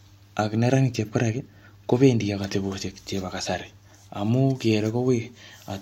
ak neranik chep koraki, kobendi ak ateboshek chebo kasari. Amu kere koui